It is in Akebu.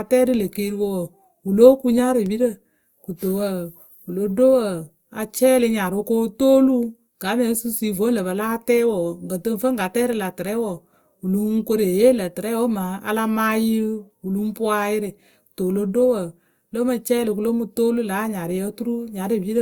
tɛ rɨ lë keeriwǝ wǝǝ wǝ lóo kuŋ nyarɨpirǝ kɨto wǝǝ wǝ lo ɖo wǝǝ a cɛɛlɩ nyarʊ kɨ o toolu wǝ gaamɛye susui vǝ́ lǝ pǝ láa tɛ wǝǝ ŋ kǝ tɨ ŋ ŋ ka tɛ rɨ lâ tɨrɛ wǝǝ wǝ lǝŋ koru e yee lǝ̈ tɨrɛ wǝ́ mǝŋ a la maa yǝ wǝ lǝŋ poŋ ayɩrɩ kɨto wǝ lo ɖo wǝǝ la mɨ cɛɛlɩ kɨ lo mɨ toolu lǎ anyarɩyǝ oturu nyarɨpirǝ